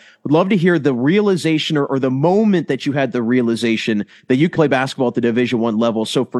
Would love to hear the realization or, or the moment that you had the realization that you play basketball at the Division One level. So for